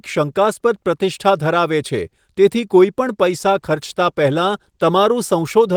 શંકાસ્પદ પ્રતિષ્ઠા ધરાવે છે તેથી કોઈપણ પૈસા ખર્ચતા પહેલા તમારું સંશોધન